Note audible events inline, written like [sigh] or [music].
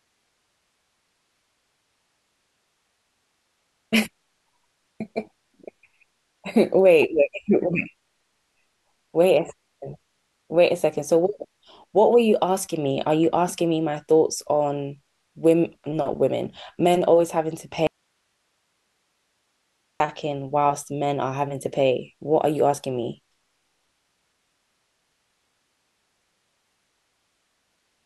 [laughs] Wait, wait, wait. wait. Wait a second. So what what were you asking me? Are you asking me my thoughts on women, not women, men always having to pay stacking whilst men are having to pay? What are you asking me?